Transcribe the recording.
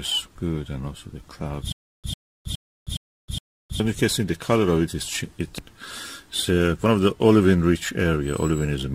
good and also the clouds and you can see the color of it is it so uh, one of the olivine rich area olivine is a